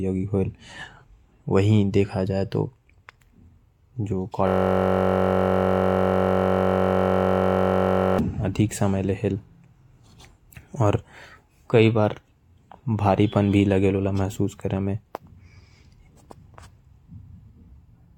कॉटन समय ले। और महसूस करे में थोड़ा भरी